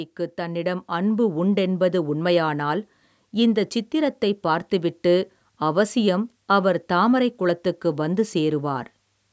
தன்னிடம் அன்பு உண்டென்பது உண்மையானால் இந்தச் சித்திரத்தைப் பார்த்துவிட்டு அவசியம் அவர் தாமரைக் குளத்துக்கு வந்து சேருவார்.